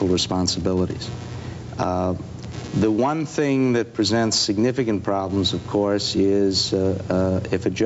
responsibilities. Uh, the one thing that presents significant problems, of course, is if a